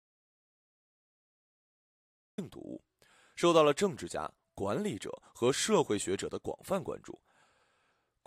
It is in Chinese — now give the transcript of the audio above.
性读物，受到了政治家、管理者和社会学者的广泛关注。